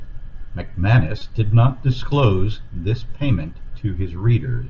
McManus did not disclose this payment to his readers.